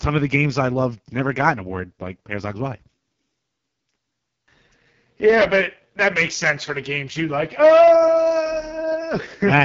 ton of the games I love never got an award, like Parazogs Y. Yeah, but that makes sense for the games you like. Oh!